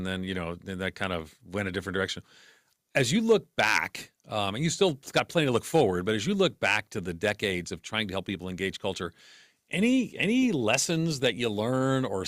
then you know, then that kind of went a different direction. As you look back, um, and you still got plenty to look forward, but as you look back to the decades of trying to help people engage culture, any any lessons that you learn or